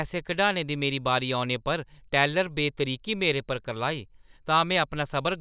पैसे कढाने दी मेरी बारी औने पर टैल्लर बेतरीकी मेरे पर करलाई तां अपना सबर